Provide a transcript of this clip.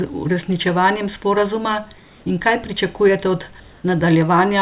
z uresničevanjem sporazuma in kaj pričakujete od nadaljevanja